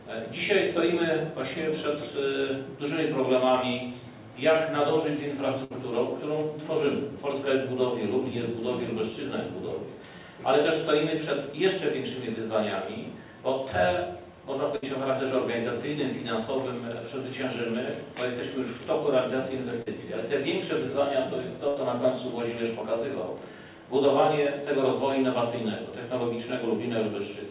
E, dzisiaj stoimy właśnie przed e, dużymi problemami, jak nadążyć z infrastrukturą, którą tworzymy. Polska jest w budowie, Lublin jest w budowie, Lubelszczyzna jest w budowie. Ale też stoimy przed jeszcze większymi wyzwaniami, bo te można powiedzieć o charakterze organizacyjnym, finansowym e, przezwyciężymy, bo jesteśmy już w toku realizacji inwestycji. Ale te większe wyzwania to jest to, co na końcu Włodzimierz pokazywał. Budowanie tego rozwoju innowacyjnego, technologicznego lub Lubelszczyzny.